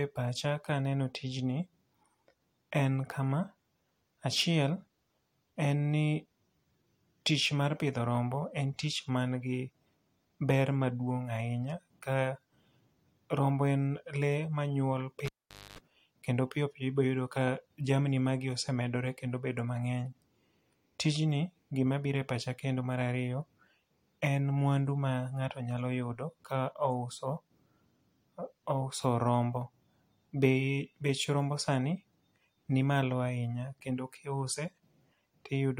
e pacha ka aneno tijni en kama: achiel, en ni tich mar pidho rombo en tich man gi ber maduong' ahinya ka rombo en le manyuol kendo piyo piyo ibiro yudo ka jamni magi osemedore kendo obedo mangény. Tijni gima biro e pacha kendo mar ariyo, en mwandu ma ngáto nyalo yudo ka ouso, ouso rombo. Bei, Bech rombo sani ni malo ahinya, kendo kiuse to iyudo